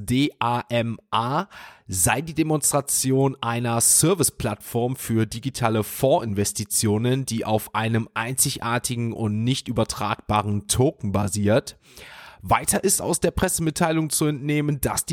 D-A-M-A, sei die Demonstration einer Serviceplattform für digitale Fondsinvestitionen, die auf einem einzigartigen und nicht übertragbaren Token basiert. Weiter ist aus der Pressemitteilung zu entnehmen, dass die